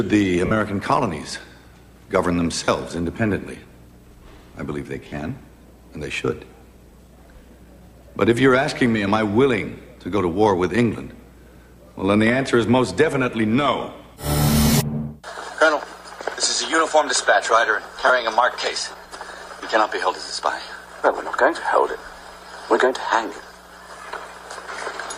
the American colonies govern themselves independently? I believe they can, and they should. But if you're asking me, am I willing to go to war with England? Well, then the answer is most definitely no. Colonel, this is a uniform dispatch rider carrying a marked case. He cannot be held as a spy. Well, we're not going to hold it. We're going to hang him.